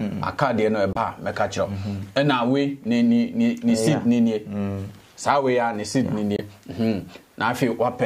aka deɛ no ɛba a mɛka kyerɛ hmm. wei ne ne nie hmm. saa wei a ne ne nie na afei wapɛ